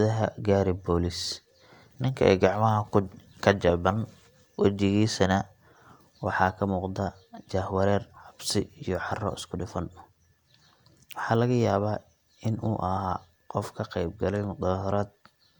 gudaha gaari booliis. Ninka ayaa gacmaha ka jeeban, wajigiisana waxaa ka muuqda jahwareer, cabsi, iyo caro isku dhafan. Waxaa laga yaabaa inuu ahaa qof ka qaybgalayay mudaharaad,